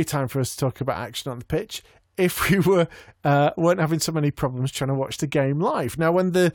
time for us to talk about action on the pitch if we were uh, weren't having so many problems trying to watch the game live. Now, when the